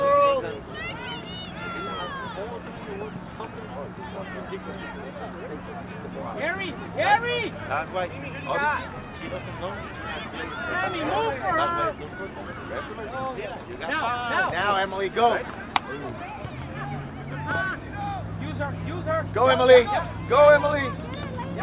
girls. Gary! That way. She doesn't know. Sammy, move for her! Oh, now, now. now, Emily, go. Use her, use her. Go, Emily. Go, Emily.